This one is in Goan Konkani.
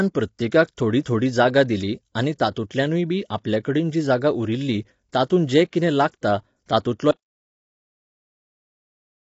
प्रत्येकाक थोडी थोडी जागा दिली आनी तातुंल्यानूयबी आपल्याकडेन जी जागा उरिल्ली, तातूंत जें कितें लागता, तातुंतलोयबी